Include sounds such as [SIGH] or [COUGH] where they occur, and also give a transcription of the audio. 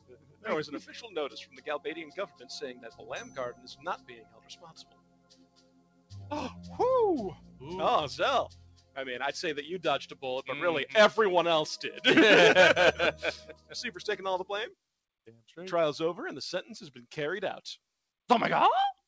There was an official notice from the Galbadian government saying that the Lamb Garden is not being held responsible. [GASPS] Whoo! Oh, Zell. I mean, I'd say that you dodged a bullet, but really mm-hmm. everyone else did. [LAUGHS] Receiver's taking all the blame. Damn straight. Trial's over and the sentence has been carried out. Oh my god!